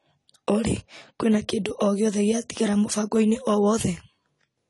Olĩ ,kwina kĩndũ ogĩothe gĩatigara mũbango-inĩ o wothe ?